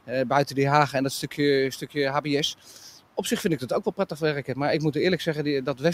buiten Die Haag en dat stukje, stukje HBS. Op zich vind ik dat ook wel prettig werken. Maar ik moet eerlijk zeggen, dat